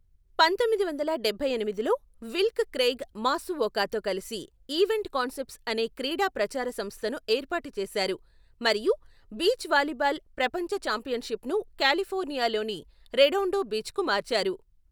పంతొమ్మిది వందల డబ్బై ఎనిమిదిలో, విల్క్ క్రెయిగ్ మాసువోకాతో కలిసి ఈవెంట్ కాన్సెప్ట్స్ అనే క్రీడా ప్రచార సంస్థను ఏర్పాటు చేశారు మరియు బీచ్ వాలీబాల్ ప్రపంచ ఛాంపియన్షిప్ను కాలిఫోర్నియాలోని రెడోండో బీచ్కు మార్చారు.